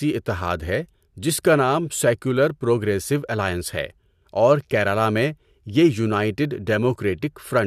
اتحاد ہے جس کا نام سیکولر پروگریسو الائنس ہے، اور کیرالہ میں، یہ یونائیٹڈ ڈیموکرٹک فرنٹ